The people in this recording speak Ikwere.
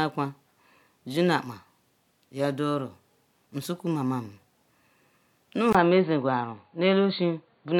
akwa zi na akpan hia du oro nsuku mamam nu heme zegu anru nu ele. Oshin